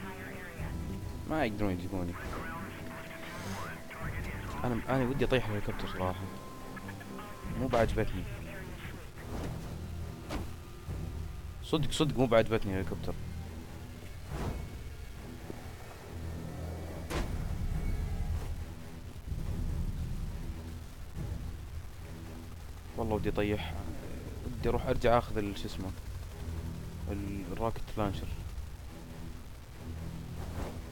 ما يقدرون يجيبوني انا انا ودي اطيح الهليكوبتر صراحه مو بعجبتني صدق صدق مو بعجبتني الهليكوبتر والله ودي اطيح ودي اروح ارجع اخذ شو اسمه الراكت لانشر